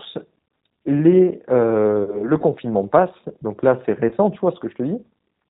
les, euh, le confinement passe, donc là c'est récent, tu vois ce que je te dis